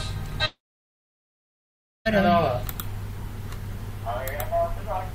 được